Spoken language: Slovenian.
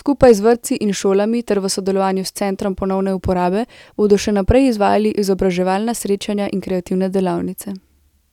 Skupaj z vrtci in šolami ter v sodelovanju s centrom ponovne uporabe bodo še naprej izvajali izobraževalna srečanja in kreativne delavnice.